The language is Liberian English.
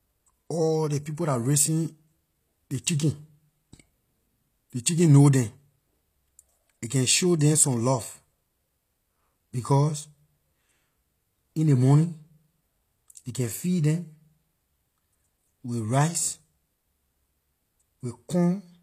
or dey people dah raising ley chicken, ley chicken know them, it can show them some love because in ley morning they can feed them with rice, with corn